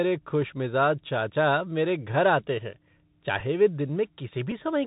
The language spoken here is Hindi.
मेरे खुशमिज़ाज चाचा मेरे घर आते हैं, चाहे वे दिन में किसी भी समय